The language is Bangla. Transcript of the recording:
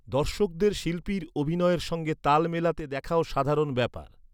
দর্শকদের শিল্পীর অভিনয়ের সঙ্গে তাল মেলাতে দেখাও সাধারণ ব্যাপার।